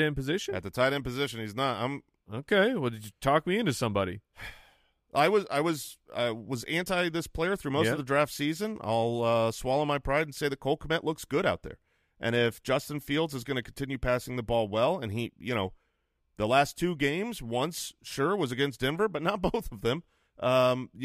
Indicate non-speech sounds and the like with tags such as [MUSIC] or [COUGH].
end position? At the tight end position, he's not. I'm Okay, well, did you talk me into somebody? I was I was I was anti this player through most of the draft season. I'll uh, swallow my pride and say that Cole Kmet looks good out there. And if Justin Fields is going to continue passing the ball well, and he, you know, the last two games, once sure was against Denver, but not [LAUGHS] both of them. Um, you